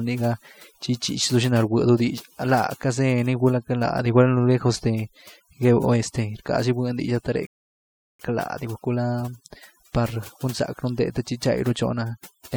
liga, tchi gitchich du xina rgydu dix, a laa ca zeny gulá quiety lády, gula a lo lejos de gebyu oye rckaza gwynu dix te quity lady guck, gulá par gunzack un nde te tchi chai ru chónu’a en